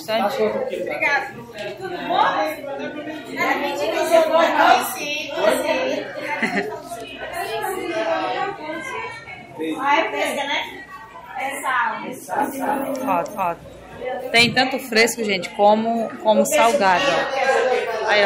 bastante. Obrigada. Tudo bom? Era pedir que você fosse. Aí pega, né? Essa aula. Ó, tem tanto fresco, gente, como, como salgado. Aí,